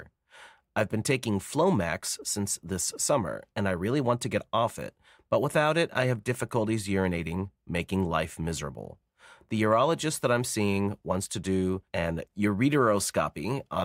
I've been taking Flomax since this summer, and I really want to get off it, but without it, I have difficulties urinating, making life miserable. The urologist that I'm seeing wants to do an ureteroscopy on